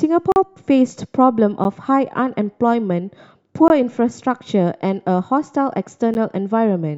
Singapore faced problem of high unemployment poor infrastructure and a hostile external environment